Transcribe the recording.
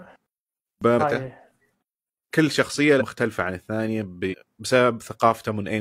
آه. شخصياته كل شخصيه مختلفه عن الثانيه بسبب ثقافته من